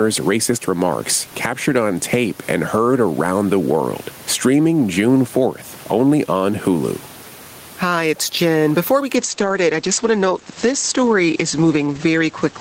racist remarks captured on tape and heard around the world. Streaming June 4th, only on Hulu. Hi, it's Jen. Before we get started, I just want to note that this story is moving very quickly.